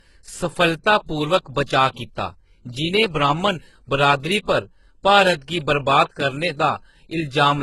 सफलतापूर्वक बचाऽ कीता, जि'नें ब्राह्‌‌मन बिरादरी पर भारत गी बरबाद करने दा इलजाम